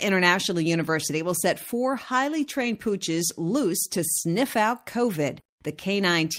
International University will set four highly trained pooches loose to sniff out COVID. The canine